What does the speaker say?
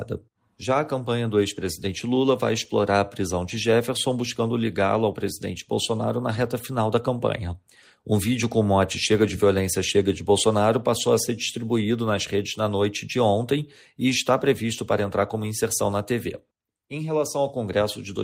Já a campanha do ex-presidente Lula vai explorar a prisão de Jefferson, buscando ligá-lo ao presidente Bolsonaro na reta final da campanha. Um vídeo com o mote Chega de Violência, Chega de Bolsonaro passou a ser distribuído nas redes na noite de ontem e está previsto para entrar como inserção na TV. Em relação ao Congresso de